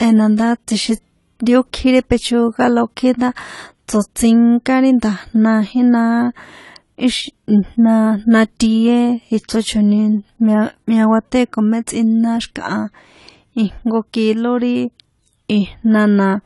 na ndá tsjixin ri ó ikji ri pechuga la ó kji ndá tsoṭsinká ri nda̱jna a jinaá ixi ijna tie ichrochoni mia miateko mé tsꞌina xi̱kaha ijnko kilo ri ijna na